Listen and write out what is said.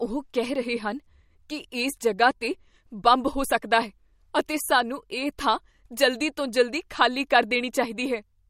ਉਹ ਕਹਿ ਰਹੇ ਹਨ ਕੀ ਇਸ ਜਗ੍ਹਾ 'ਤੇ ਬੰਬ ਹੋ ਸਕਦਾ ਹੈ ਅਤੇ ਸਾਨੂੰ ਇਹ ਥਾਂ ਜਲਦੀ ਤੋਂ ਜਲਦੀ ਖ਼ਾਲੀ ਕਰ ਦੇਣੀ ਚਾਹੀਦੀ ਹੈ।